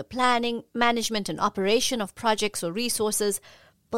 planning, management, and operation of projects or resources,